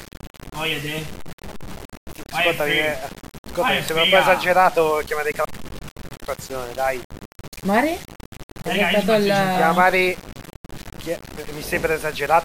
Boia, de. Sì, ascolta, mi sembra un po' esagerato chiamare i calcolazione, dai. Chiamare? Esaltato il... Chiamare... Chi... Mi sembra esagerato